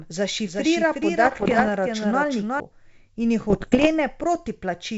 zašifrira podatke na računalniku in jih odklene proti plačilu.